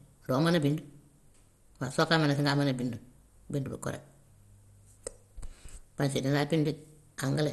doo mën a bind, waa soo ko amee nag si ngaa mën a bind, bind lu correct pensil dangay bind anglais,